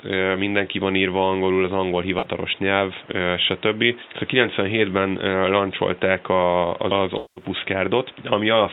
mindenki van írva angolul, az angol hivatalos nyelv, stb. Szóval 97-ben lancsolták a, az, az Octopus kárdot, ami